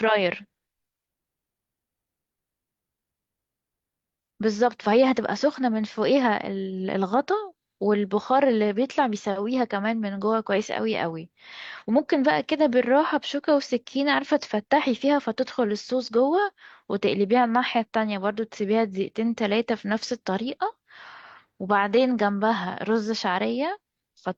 فراير بالظبط فهي هتبقى سخنة من فوقيها ال- الغطا والبخار اللي بيطلع بيسويها كمان من جوه كويس قوي قوي وممكن بقى كده بالراحة بشوكة وسكينة عارفة تفتحي فيها فتدخل الصوص جوه وتقلبيها الناحية التانية برضو تسيبيها دقيقتين تلاتة في نفس الطريقة وبعدين جنبها رز شعرية